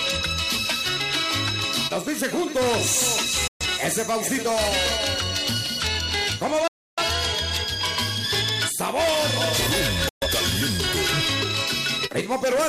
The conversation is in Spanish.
va. Nos dice juntos ese pausito. ¿Cómo Sabor. Rumba caliente. Ritmo peruano.